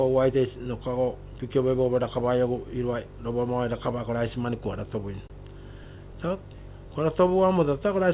oguai pikiopoipegu kagagugui,